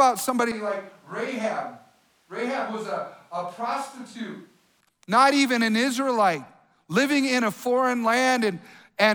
about somebody like Rahab? Rahab was a, a prostitute, not even an Israelite, living in a foreign land and,